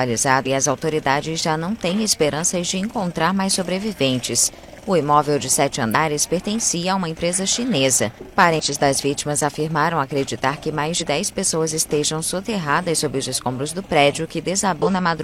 atualizado e as autoridades já não têm esperanças de encontrar mais sobreviventes. O imóvel de sete andares pertencia a uma empresa chinesa. Parentes das vítimas afirmaram acreditar que mais de dez pessoas estejam soterradas sob os escombros do prédio que desabou na